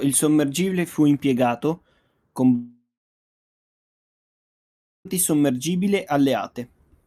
il sommergibile fu impiegato, con antisommergibile alleate.